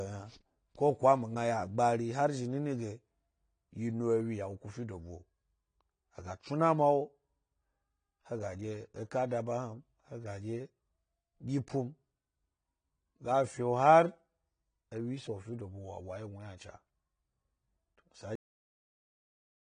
yna, ko kwa mi gna ya gbari har zhi nini ge yi nu ewyi ya wo ku fi doɓuo a tsnuna ma wo; he ga ɗye eka da ba yna m, he ga ɗye ɗyi eka da ba yna m, lega dye dyi pu m, ga feo har ewyi ina snu wofi dobu’o wa bwa eye ynacha. Sandye